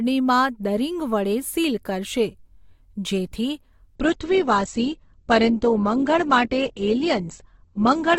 બરણીમાં દરીંગ વડે સીલ કરશે, જેથી પૃથ્વીવાસી પરંતુ મંગળ માટે એલિયન્સ મંગળને